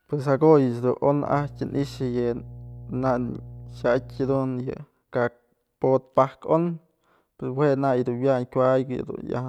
Pues jakoya dun on ajtyë ni'ixë yë na'a dun xa'atyë dun yë ka'ak potë pajkë on y jue nak dun wyañ kuay bi'i yaj